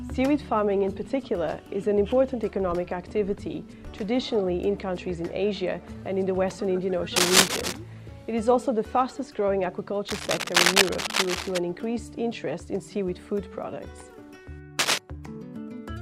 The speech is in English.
Seaweed farming in particular is an important economic activity, traditionally in countries in Asia and in the Western Indian Ocean region. It is also the fastest growing aquaculture sector in Europe due to an increased interest in seaweed food products.